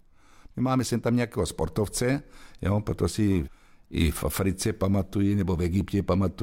My máme sem tam nějakého sportovce, jo, proto si i v Africe pamatují, nebo v Egyptě pamatují